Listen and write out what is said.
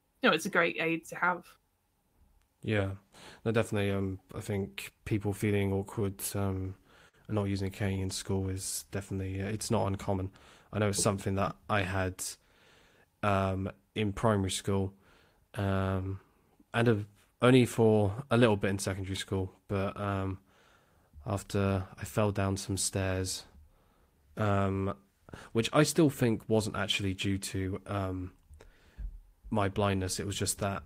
you know it's a great aid to have. Yeah, no, definitely. Um, I think people feeling awkward um, and not using a cane in school is definitely uh, it's not uncommon. I know it's something that I had um, in primary school, um, and a, only for a little bit in secondary school. But um, after I fell down some stairs, um, which I still think wasn't actually due to um, my blindness. It was just that